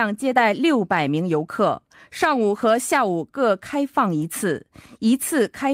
量接待六百名游客，上午和下午各开放一次，一次开